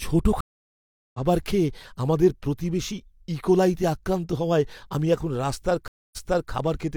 ছোটখাটো খাবার খেয়ে আমাদের প্রতিবেশী ইকোলাইতে আক্রান্ত হওয়ায় আমি এখন রাস্তার খাবার খেতে